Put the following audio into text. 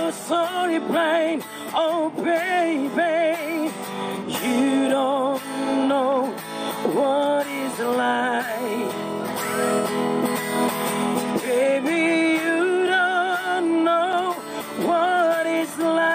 sorry, blind. Oh, baby, you don't know what it's like. Baby, you don't know what it's